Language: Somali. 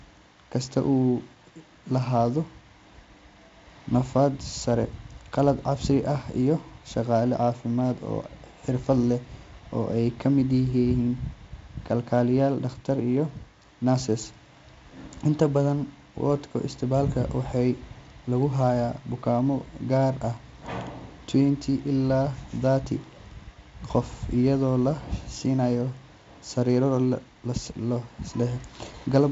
kasta uu lahaado nadaafad sare, qalab casri ah, iyo shaqaale caafimaad oo xirfad leh oo ay ka mid yihiin kalkaaliyeyaal, dhaqaatiir iyo nurses. Inta badan waadhka isbitaalka waxaa lagu hayaa bukaanno gaaraya ilaa twenty ilaa thirty qof, iyadoo la siinayo sariiro raaxo leh, qalab